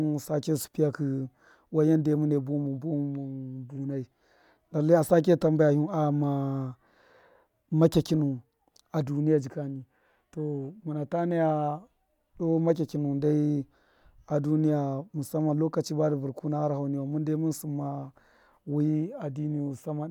sake zu ṫpyakṫ wan yande mune buwun mun buwun mun bunai lallai a sake tambuada hiyuwun a ghama makyakyi nuwun a duniya jikani to muna ta naya doo makiyakyi nuwun dai a duniya musamman lokachi ba dṫ vṫrkuna gharaho niwan a duniya mun dai mun sṫmma wi addiniyu sama